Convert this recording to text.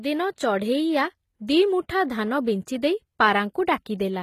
ସେଦିନ ଚଢ଼େଇଆ, ଦି’ମୁଠା ଧାନ ବିଞ୍ଚିଦେଇ, ପାରାଙ୍କୁ ଡାକି ଦେଲା ।